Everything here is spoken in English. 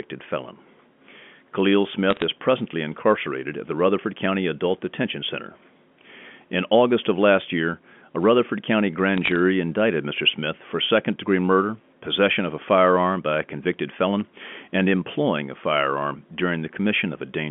felon. Khalil Smith is presently incarcerated at the Rutherford County Adult Detention Center. In August of last year, a Rutherford County grand jury indicted Mr. Smith for second degree murder, possession of a firearm by a convicted felon, and employing a firearm during the commission of a